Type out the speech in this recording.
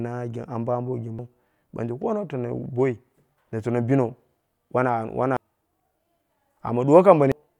mina gin ambo ambo gin Banje ko na tano boi, na tano bino, wona Amma duwa kam bono